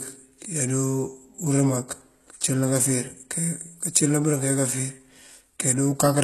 këyá dí urëmak kancëlëna kayá kafer, kancëlëna bërëm kayá kafer. Këyá dí unkankëra